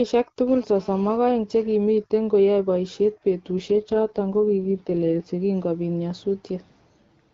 Garishek tugul 32 chekimiten koyoe boishet betushek choton kokitelelso kinkobit nyosutyet.